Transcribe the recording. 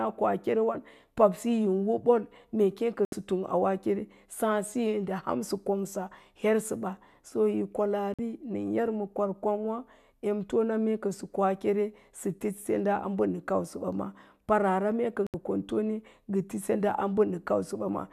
koa kerewan paɓisi yi wo ɓol mee kéé kəsə tung auwe a kere, sáád siyo ndə kongsa hersə ba so yi kwalaari nən yar ma kwar kwang'wá, emtəna mee kəsə koa kere, sə ti senda a mbə nə kausə ɓa maa, paraara pe mee kə ngə kon tone, ngə ti senda a mbə nə kausəɓa maa